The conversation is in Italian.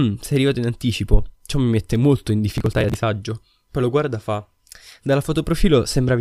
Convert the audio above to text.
mm, sei arrivato in anticipo. Ciò mi mette molto in difficoltà e a disagio. Poi lo guarda e fa dalla fotoprofilo sembravi